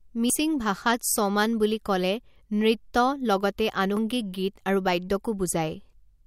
মিচিং ভাষাত চঃমান বুলি ক'লে নৃত্য লগতে আনুষংগিক গীত আৰু বাদ্যকো বুজায়।